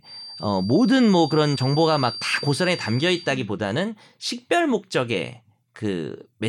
어, 모든 뭐 그런 정보가 막 다 고스란히 담겨 있다기보다는 식별 목적의 그